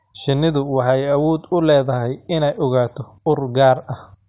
Shinnidu waxay awood u leedahay inay ogaato ur gaar ah.